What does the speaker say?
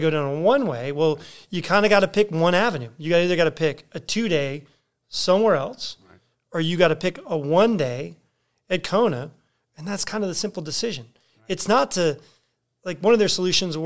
go down a one way? Well, you kind of got to pick one avenue. You got either got to pick a two day somewhere else, right. or you got to pick a one day at Kona, and that's kind of the simple decision. Right. It's not to like one of their solutions